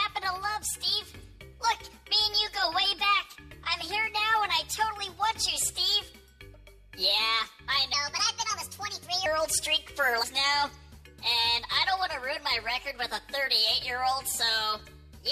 happened to love, Steve? Look, me and you go way back. I'm here now and I totally want you, Steve. Yeah, I know, but I've been on this 23 year old streak for now. And I don't want to ruin my record with a 38 year old, so